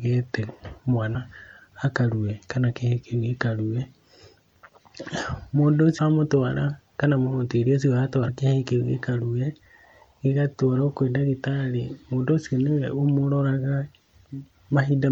mwana akarue kana kĩhĩĩ kĩu gĩkarue. Mũndũ ũcio amũtwara kana mũmũtĩri ũcio atwara kĩhĩĩ kĩu gĩkarue, gĩgatwarwo kwĩ ndagĩtarĩ mũndũ ũcio nĩwe ũmũroraga mahinda